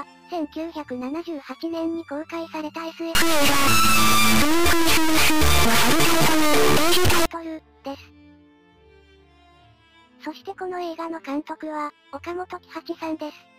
1978年に公開された SF 映画、ブルークリスマス、のサブタイトル、英字タイトル、です。そしてこの映画の監督は、岡本喜八さんです。